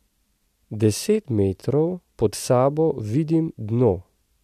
Deset metrov pod sabo vidim dno.